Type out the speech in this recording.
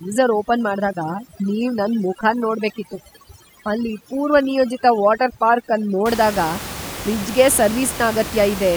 Freezer open ಮಾಡ್ದಾಗ ನೀವ್ ನನ್ ಮುಖನ್ ನೋಡ್ಬೇಕಿತ್ತು. ಅಲ್ಲಿ ಪೂರ್ವನಿಯೋಜಿತ ವಾಟರ್ ಪಾರ್ಕ್ ಅನ್ ನೋಡ್ದಾಗ ಫ್ರಿಜ್ಗೆ ಸರ್ವೀಸ್ನ ಅಗತ್ಯ ಇದೆ.